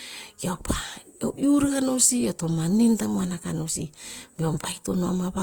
Keo pa, to iuh rakah no sih, eo to manin tamoan akah no sih beo beh ton ama va